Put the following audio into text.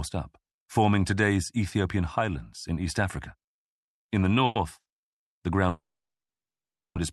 up, forming today's Ethiopian highlands in East Africa. In the north, the ground is